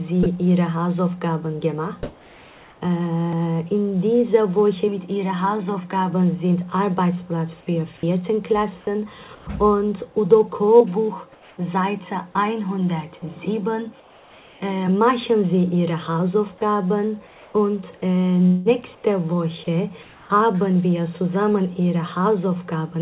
Sie Ihre Hausaufgaben gemacht. Äh, in dieser Woche mit Ihren Hausaufgaben sind Arbeitsplatz für 14 Klassen und Udoko-Buch Seite 107 äh, machen Sie Ihre Hausaufgaben und äh, nächste Woche haben wir zusammen Ihre Hausaufgaben